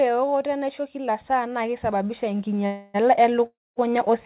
ewokoto enaisho kila saa naa keisababisha enkinyialata elukunya